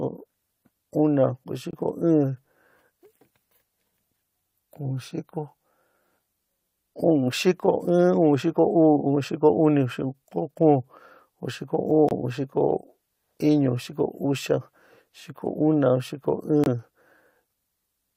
una, kuun xiko iin, kuun xiko, u'un xiko in, u'un xiko uú, u'un xiko uni, u'un xiko kuun, u'un xiko iñi, u'un xiko uxia, u'un xiko una, u'un xico iin,